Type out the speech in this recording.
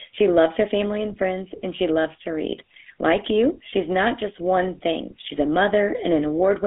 She loves her family and friends, and she loves to read. Like you, she's not just one thing. She's a mother and an award